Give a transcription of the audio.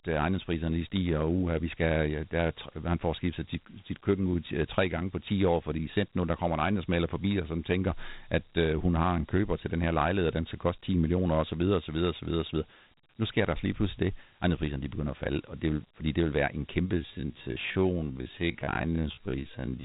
øh, ejendomspriserne stiger, og uha, vi skal, ja, der, han får skibet sit, sit køkken ud øh, tre gange på 10 år, fordi sendt nu, der kommer en ejendomsmaler forbi, og som tænker, at øh, hun har en køber til den her lejlighed, og den skal koste 10 millioner, osv., osv., osv., osv. Nu sker der lige pludselig det, ejendomspriserne de begynder at falde, og det vil, fordi det vil være en kæmpe sensation, hvis ikke ejendomspriserne